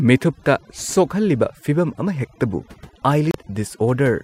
ꯃꯤꯠꯊꯨꯞꯇ ꯁꯣꯛꯍꯜꯂꯤꯕ ꯐꯤꯚꯝ ꯑꯃꯍꯦꯛꯇꯕꯨ ꯑꯥꯏꯂꯤꯗ ꯗꯤꯁꯑꯣꯔꯗꯔ